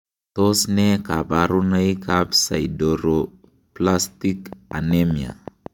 Tos nee koborunoikab sideroblastic anemia?